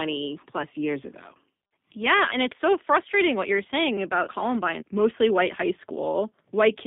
20 plus years ago. Yeah, and it's so frustrating what you're saying about Columbine. Mostly white high school, white